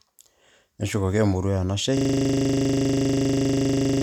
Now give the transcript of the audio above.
Neshukoki emurua enashei